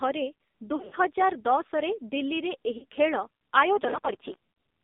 ଥରେ, ଦୁଇ ହଜାର ଦଶରେ ଦିଲ୍ଲୀରେ ଏହି ଖେଳ ଆୟୋଜନ କରିଛି ।